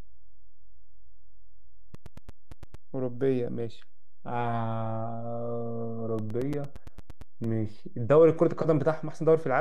اوروبيه ماشي آه، أوروبية ماشي الدوري كرة القدم بتاعهم أحسن دوري في